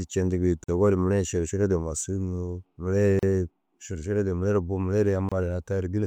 cendigii dowima mire šere šere duro maašiŋi ni. Mire šere šere duro mire re bu mire re amma ru inaa taa ru gînesu